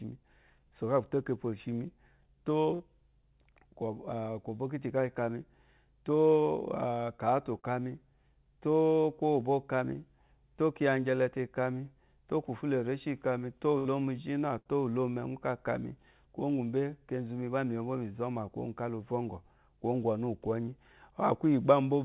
mi, sò kâ kwù tó kepoó shi mi, tó kwòbókítì káa ka mi. tó kǎtù ka mi, tó kwúwôbô ka mi, tó kyiya ŋgyɛlɛɛ̀ te ka mi, tó kwùfúlòréshî ka mi, tó ulómuzhí nâ tó ùlômɛŋwú ká ka mi, kwuwó ŋgwù mbé, kenzu mi gbá mì yembó mìzɔ́mà àwù kwuwó ŋgwù ká lo vɔ́ŋgɔ̀, kwuwó ŋgwù ɔnu úwù kwɔ́nyí. A kwu íyì gbá umba o